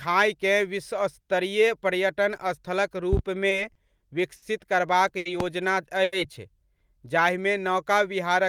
गडखाइकेँ विश्वस्तरीय पर्यटन स्थलक रूपमे विकसित करबाक योजना अछि, जाहिमे नौका विहारक